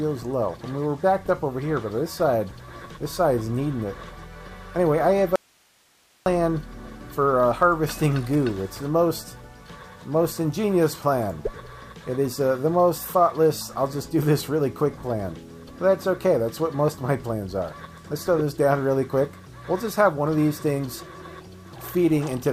feels low. we were backed up over here, but this side, this side is needing it. Anyway, I have plan for uh, harvesting goo. It's the most most ingenious plan. It is uh, the most thoughtless. I'll just do this really quick plan. But that's okay, that's what most of my plans are. Let's throw this down really quick. We'll just have one of these things feeding into